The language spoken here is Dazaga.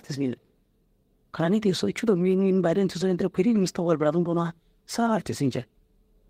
tissi nceŋ karani tisoore ini tira kurii te gor buraniŋiroo na sahali tisi nceŋ.